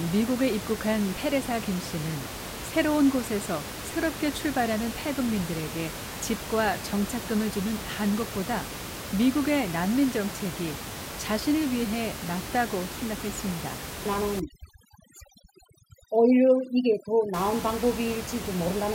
미국에 입국한 테레사 김 씨는 새로운 곳에서 새롭게 출발하는 탈북민들에게 집과 정착금을 주는 한국보다 미국의 난민 정책이 자신을 위해 낫다고 생각했습니다. 나는 오히려 이게 더 나은 방법일지도 모른다는